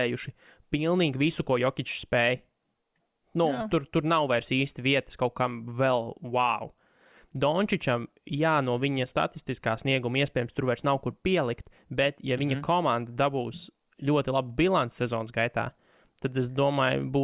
redzējuši pilnīgi visu, ko Jokic spēja. Nu, jā. tur, tur nav vairs īsti vietas kaut kam vēl wow. Dončičam, jā, no viņa statistiskā snieguma iespējams tur vairs nav kur pielikt, bet ja viņa mm -hmm. komanda dabūs ļoti labu bilanci sezonas gaitā, tad es domāju,